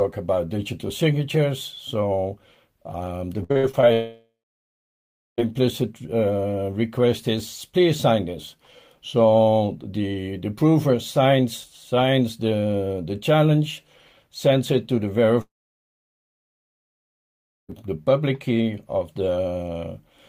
talk about digital signatures. So um, the verify implicit uh, request is please sign this. So the the prover signs signs the the challenge, sends it to the verifier, the public key of the